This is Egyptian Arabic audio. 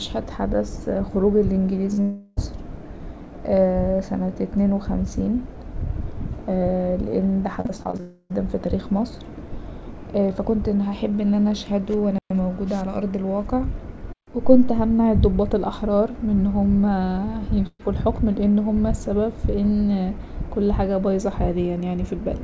اشهد حدث خروج الانجليز من مصر سنة اتنين وخمسين لأن ده حدث عظيم جدا في تاريخ مصر فا كنت هحب ان انا اشهده وانا موجودة على أرض الواقع وكنت همنع الضباط الأحرار من ان هما يمسكوا الحكم لأن هما السبب في ان كل حاجة بايظة حاليا يعني في البلد.